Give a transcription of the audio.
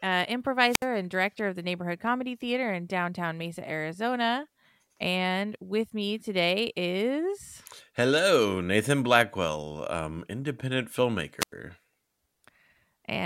uh, improviser and director of the Neighborhood Comedy Theatre in downtown Mesa, Arizona. And with me today is. Hello, Nathan Blackwell, um, independent filmmaker.